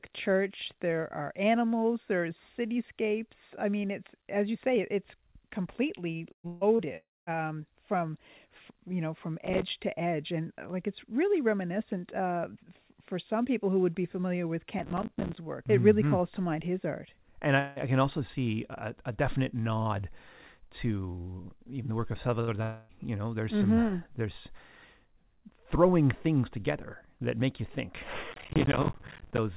Church, there are animals, there's cityscapes. I mean, it's, as you say, it's completely loaded um, from you know from edge to edge and uh, like it's really reminiscent uh, f- for some people who would be familiar with kent monkman's work it really mm-hmm. calls to mind his art and I can also see a, a, definite nod to even the work of salvador you know there's mm-hmm. some there's throwing things together that make you think, you know, those